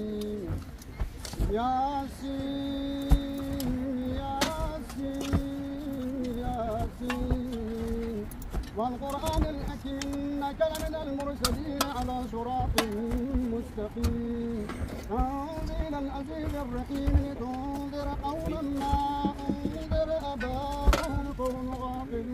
ياسين ياسين ياسين والقرآن الحكيم إنك لمن المرسلين على صراط مستقيم آه إلى العزيز الرحيم لتنذر قوما ما أنذر أباهم فهم غافلون